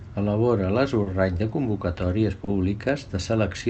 Elabora l'esborrany de convocatòries públiques de selecció